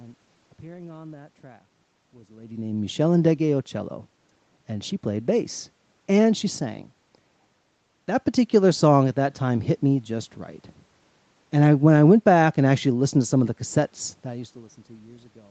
appearing on that track was a lady named Michelle Ndege and she played bass and she sang. That particular song at that time hit me just right. And I, when I went back and actually listened to some of the cassettes that I used to listen to years ago,